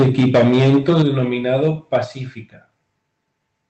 equipamiento, denominado Pacifica.